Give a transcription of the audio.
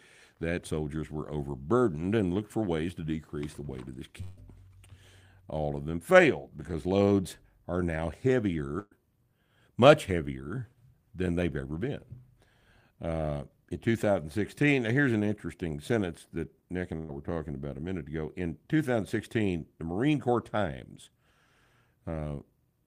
that soldiers were overburdened and looked for ways to decrease the weight of this kit. All of them failed because loads are now heavier, much heavier than they've ever been. Uh, in 2016, now here's an interesting sentence that Nick and I were talking about a minute ago. In 2016, the Marine Corps Times uh,